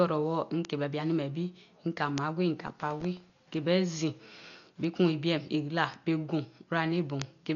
voor, nke abianime gwi, nke amaa gwi, nae apaa gwi, ke be zi nkun i biem, ila bi gun ra ini bun. ke